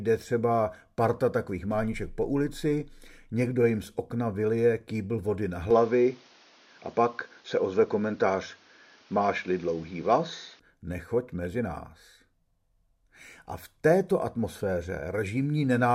jde třeba parta takových mániček po ulici, někdo jim z okna vylije kýbl vody na hlavy a pak se ozve komentář Máš-li dlouhý vlas, nechoď mezi nás. A v této atmosféře režimní